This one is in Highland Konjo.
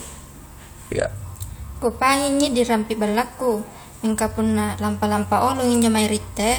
kupaingi di rampi ballakku, mingka punna lampa-lampa olongi njo mae ri itte